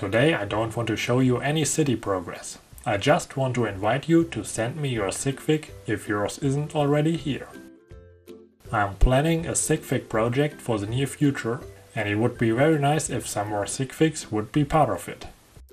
Today I don't want to show you any city progress. I just want to invite you to send me your sigfig if yours isn't already here. I'm planning a sigfig project for the near future and it would be very nice if some more sigfigs would be part of it.